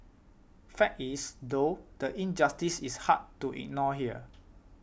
fact is though the injustice is hard to ignore here